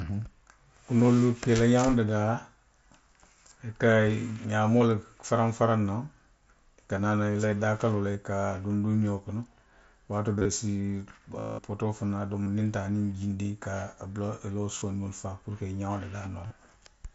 Kunoolu. i ka i la ňaŋo dadaa, i ka ňaamoo le faraŋ faraŋ naŋ, i ka naa naa i la ňiŋ daakaloo la, i ka a duŋ duŋ ňoo kono. waatoo doo i si potoo fanaŋ domondiŋ taa aniŋ jiindiŋ i ka a bula i la wo soondiŋolu faa puru ka ňaŋo dadaa a la.